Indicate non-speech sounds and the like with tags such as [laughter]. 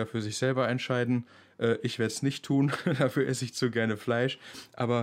für sich selber entscheiden. Äh, ich werde es nicht tun, [laughs] dafür esse ich zu gerne Fleisch. Aber